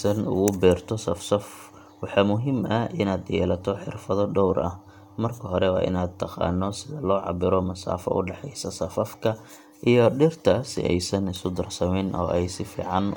ugu beerto saf-saf, waxaa muhiim ah in aad yeelato xirfado dhowr ah. Marka hore, waa in aad taqaano sida loo cabbiro masaafo u dhaxeysa safafka iyo dhirta si aysan isu darsamin oo ay si fiican